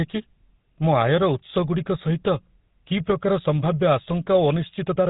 କି ମୋ ଆୟର ଉତ୍ସଗୁଡ଼ିକ ସହିତ କି ପ୍ରକାର ସମ୍ଭାବ୍ୟ ଆଶଙ୍କା ଓ ଅନିଶ୍ଚିତତା